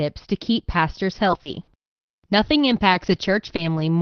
tips to keep pastors healthy. Nothing impacts a church family